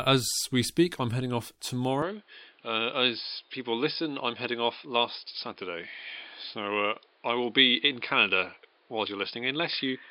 as we speak, I'm heading off tomorrow. Uh, as people listen, I'm heading off last Saturday. So uh, I will be in Canada while you're listening, unless you